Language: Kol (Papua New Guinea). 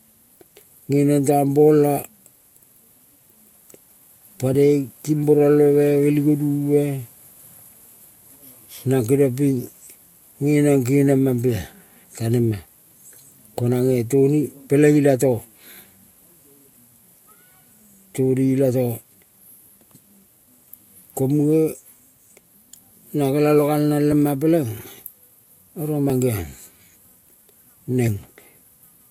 ngeneng tang bo-ong la. Panoi kimboralveme ngeli gonuvume nang keniong ping nge neng kene mampea konange toni peleng ilatogo. Toni ilatogo ko muge na gelale gal nang lema pelenge oro mangeong meng.